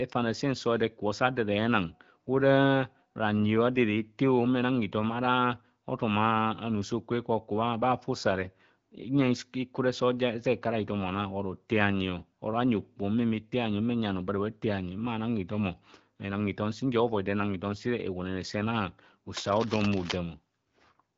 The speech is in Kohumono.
refane aasen sare ekubho, sa ado era enang, ora bhanyi ado era etee o, e humo enang hothom araa hothum a bhanusokwe kwa hokubha hafa usa re, hiiyang hikure sa ezee eku ara hithom honang. Ara tee bhanyior nyi okpoh ehumo eriyi bhanoo ba ara bha tee bhanyi ehumo ewunene hithom sire bhanang nzia usa ọdọ ọhumọ odaam o.